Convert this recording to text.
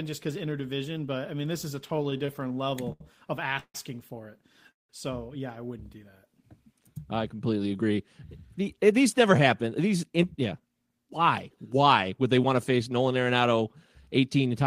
just because interdivision, but I mean this is a totally different level of asking for it. So yeah, I wouldn't do that. I completely agree. The, eh, these never happen. These yeah. Why? Why would they want to face Nolan Arenado? 18